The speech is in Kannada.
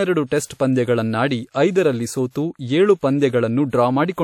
ಟೆಸ್ಟ್ ಪಂದ್ಯಗಳನ್ನಾಡಿ, ಐದರಲ್ಲಿ ಸೋತು, ಏಳು ಪಂದ್ಯಗಳನ್ನು ಡ್ರಾ